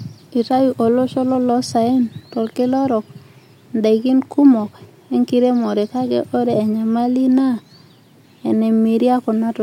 Itayu olosho loloosaen lolkila orok indaakin kumok enkiremore kake ore enyamali naa enemiria kuna